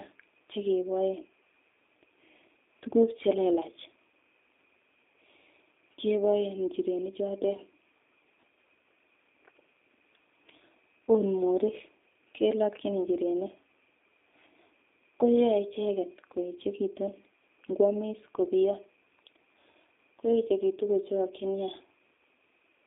chekeboen, tukuk chelelach keboen inchirenik chotet ot morik keloki inchirenik koyoe icheket koyechekitun inkwomiss kobiyo, koyechekitun kochokin nia